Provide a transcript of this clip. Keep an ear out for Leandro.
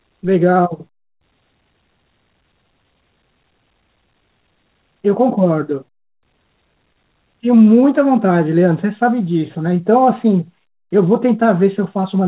Legal, eu concordo. Tenho muita vontade, Leandro, você sabe disso, né? Então, assim, eu vou tentar ver se eu faço uma